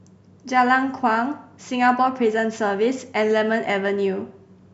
Jalan Kuang Singapore Prison Service and Lemon Avenue